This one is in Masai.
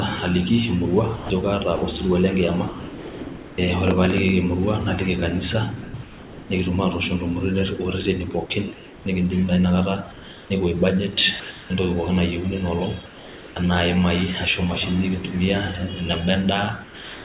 aliki emurua ajo kaata osirua le nkiama. Ore pee aliki emurua naliki kanisa nikitum atoosh intumoritin ololere pookin nikidip taa inakata nepik budget we entoki pooki nayieuni ina olong anaa ehemai ashu mashinini nikintumia, enaba endaa